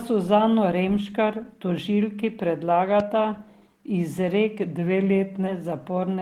Suzano Remškar tožilki predlagata izrek dveletne zaporne